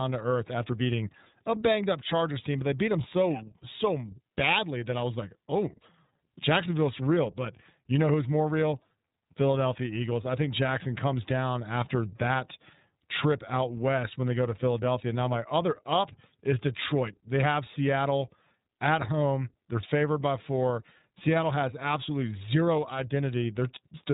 to earth after beating a banged up Chargers team, but they beat them so yeah. so badly that I was like, oh, Jacksonville's real. But you know who's more real? Philadelphia Eagles. I think Jackson comes down after that trip out west when they go to Philadelphia. Now, my other up is Detroit. They have Seattle at home, they're favored by four. Seattle has absolutely zero identity. They're,